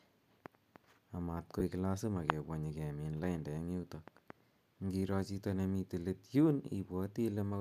amatkoek lasima kepwa nyi kemin lainda eng' yutok. Ngiro chito ne mitei let yuun ipwati ile makoi